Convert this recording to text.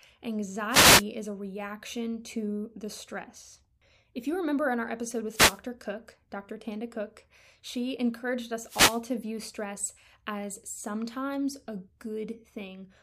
anxiety is a reaction to the stress. If you remember in our episode with Dr. Cook, Dr. Tanda Cook, she encouraged us all to view stress as sometimes a good thing